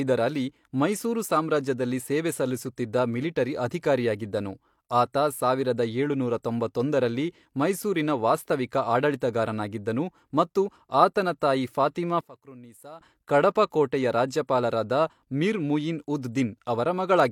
ಹೈದರಾಲಿ, ಮೈಸೂರು ಸಾಮ್ರಾಜ್ಯದಲ್ಲಿ ಸೇವೆ ಸಲ್ಲಿಸುತ್ತಿದ್ದ ಮಿಲಿಟರಿ ಅಧಿಕಾರಿಯಾಗಿದ್ದನು, ಆತ ಸಾವಿರದ ಏಳುನೂರ ತೊಂಬತ್ತೊಂದರಲ್ಲಿ, ಮೈಸೂರಿನ ವಾಸ್ತವಿಕ ಆಡಳಿತಗಾರನಾಗಿದ್ದನು ಮತ್ತು ಆತನ ತಾಯಿ ಫಾತಿಮಾ ಫಕ್ರುನ್ನೀಸಾ ಕಡಪ ಕೋಟೆಯ ರಾಜ್ಯಪಾಲರಾದ ಮಿರ್ ಮುಯಿನ್ ಉದ್ ದಿನ್ ಅವರ